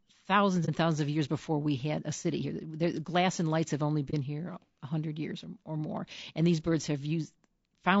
thousands and thousands of years before we had a city here. There, glass and lights have only been here hundred years or, or, more, and these birds have used found